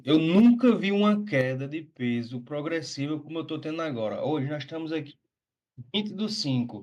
eu nunca vi uma queda de peso progressiva como eu tô tendo agora. Hoje nós estamos aqui 20 do cinco